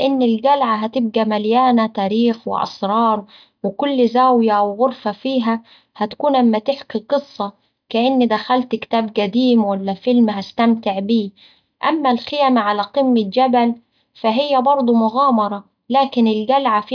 لإن القلعة هتبقا مليانة تاريخ وأسرار وكل زاوية أو غرفة فيها هتكون أما تحكي قصة كأني دخلت كتاب قديم أو فيلم. أما الخيمة على قمة جبل فهيه برضه مغامرة لكن القلعة